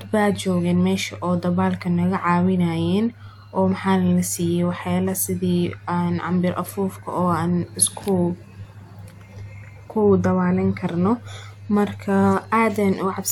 baa jogen mesha oo dabalka lagacawinayen, oo maxa lalasiye wax yala sidhi aan canbiir afuufka oo an iskudawalan karno, Marka aad an